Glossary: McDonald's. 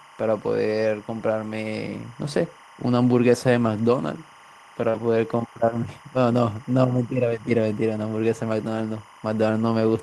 para poder comprarme, no sé, una hamburguesa de McDonald's, para poder comprarme, bueno, no, no, mentira, mentira, mentira, una hamburguesa de McDonald's no, McDonald's no me